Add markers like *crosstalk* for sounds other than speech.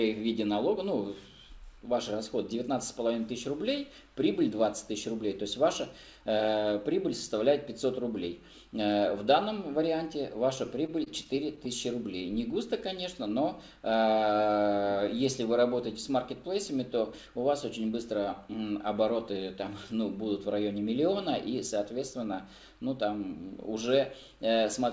в виде налога, ну, ваш расход с половиной тысяч рублей, прибыль 20 тысяч рублей, то есть ваша э, прибыль составляет 500 рублей. Э, в данном варианте ваша прибыль 4 тысячи рублей. Не густо, конечно, но э, если вы работаете с маркетплейсами, то у вас очень быстро м, обороты там, *laughs* ну, будут в районе миллиона и, соответственно, ну там уже э,